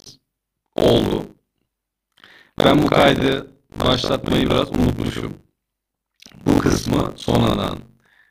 oldu. Ben bu kaydı başlatmayı biraz unutmuşum. Bu kısmı sonradan